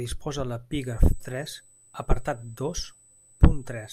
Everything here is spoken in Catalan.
disposa l'epígraf tres, apartat dos, punt tres.